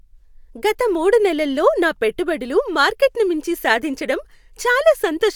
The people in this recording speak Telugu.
గత మూడు నెలల్లో నా పెట్టుబడులు మార్కెట్ని మించి సాధించటం చాలా సంతోషంగా